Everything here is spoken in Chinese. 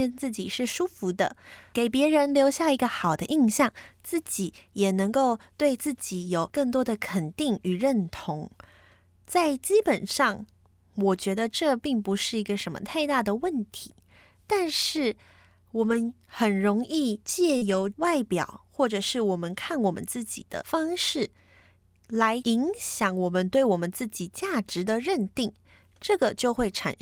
见自己是舒服的，给别人留下一个好的印象，自己也能够对自己有更多的肯定与认同。在基本上。我觉得这并不是一个什么太大的问题，但是我们很容易借由外表，或者是我们看我们自己的方式，来影响我们对我们自己价值的认定，这个就会产